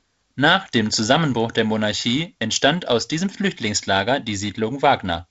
Nach dem Zusammenbruch der Monarchie entstand aus diesem Flüchtlingslager die Siedlung Wagna.